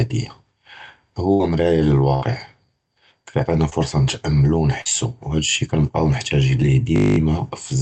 הַעָדִית, הוּא מִרְאָה לַוַאקְע, כִּיַּעְטִינָא פּוּרְסָה נְתַאֲמְּלוּ וְנַחְסוּ וְהַדָּא שִׁי כּנְבְקָאוּ מְחְתַאַחִין לִי הוּ דִיּמָה פִי